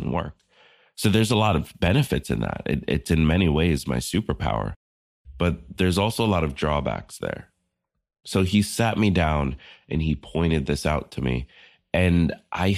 work. So there's a lot of benefits in that. It, it's in many ways my superpower, but there's also a lot of drawbacks there. So he sat me down and he pointed this out to me. And I